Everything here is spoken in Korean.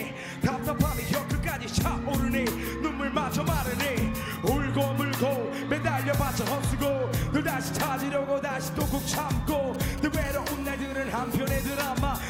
답답함이 혀끝까지 차오르네 눈물 마저 마르네 울고 물고 매달려봤자 헛수고 늘 다시 찾으려고 다시 또 꾹 참고 늘 외로운 날들은 한편의 드라마